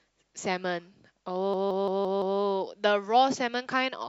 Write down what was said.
salmon oh the raw salmon kind